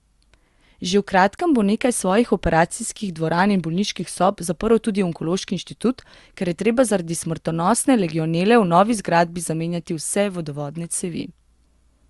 Že v kratkem bo nekaj svojih operacijskih dvoran in bolniških sob zaprl tudi onkološki inštitut, ker je treba zaradi smrtonosne legionele v novi zgradbi zamenjati vse vodovodne cevi.